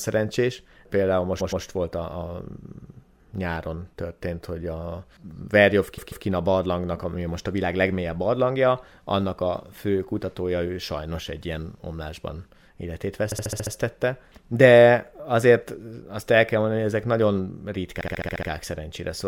szerencsés, például most volt a, a nyáron történt, hogy a Verjovkina barlangnak, ami most a világ legmélyebb barlangja, annak a fő kutatója ő sajnos egy ilyen omlásban életét vesztette, de azért azt el kell mondani, hogy ezek nagyon ritkák szerencsére, szóval